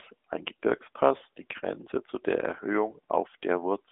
ein Gebirgspass, die Grenze zu der Erhöhung "Auf der Wurzen".